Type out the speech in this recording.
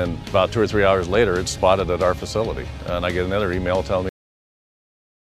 in about two or three hours later, it's spotted at our facility. And I get another email telling me